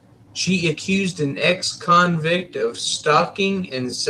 She accused an ex-convict of stalking and